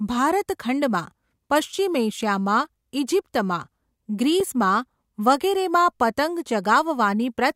ભારતખંડમાં, પશ્ચિમ એશિયામાં, ઈજિપ્તમાં, ગ્રીસમાં વગેરેમાં પતંગ ચગાવવાની પ્રથા